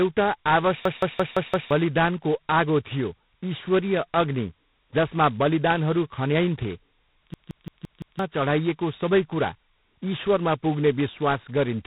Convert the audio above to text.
एउटा आवश्यक बलिदानको आगो थियो, ईश्वरीय अग्नि, जसमा बलिदानहरू खन्याइन्थे, चढाइएको सबै कुरा ईश्वरमा पुग्ने विश्वास गरिन्थ्यो।